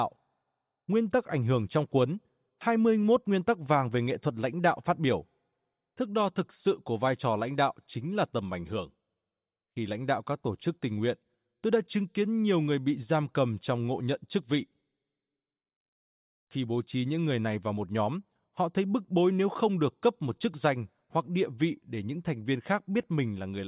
Nguyên tắc ảnh hưởng trong cuốn 21 nguyên tắc vàng về nghệ thuật lãnh đạo phát biểu. Thước đo thực sự của vai trò lãnh đạo chính là tầm ảnh hưởng. Khi lãnh đạo các tổ chức tình nguyện, tôi đã chứng kiến nhiều người bị giam cầm trong ngộ nhận chức vị. Khi bố trí những người này vào một nhóm, họ thấy bức bối nếu không được cấp một chức danh hoặc địa vị để những thành viên khác biết mình là người